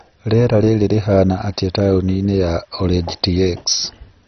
Rĩera rĩrĩ rĩhaana atĩa taũni-inĩ ya orange tx